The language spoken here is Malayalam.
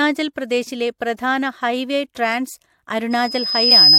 അരുണാചൽ പ്രദേശിലെ പ്രധാന ഹൈവേ ട്രാൻസ് അരുണാചൽ ഹൈവേ ആണ്.